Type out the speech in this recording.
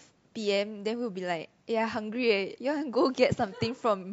p_m then we'll be like eh I hungry eh you want go get something from